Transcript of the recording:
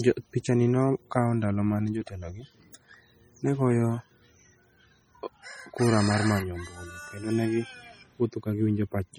Pichani nokau ndalo mana jotelogi negoyo kura mar manyo ombulu kendo negiwuotho kagiwinjo pach